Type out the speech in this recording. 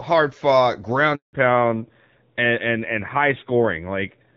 hard fought, ground pound, and, and and high scoring. Like